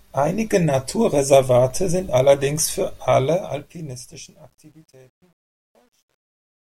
Einige Naturreservate sind allerdings für alle alpinistischen Aktivitäten vollständig